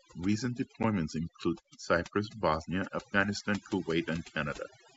Recent deployments include to Cyprus, Bosnia, Afghanistan, Kuwait, and Canada.